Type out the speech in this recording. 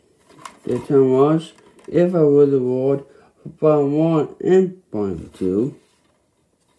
The term was, if I were the Lord, Volume 1 and Volume 2.